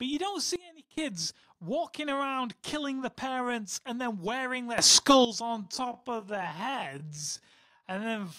but you don't see any kids walking around killing the parents and then wearing their skulls on top of their heads and then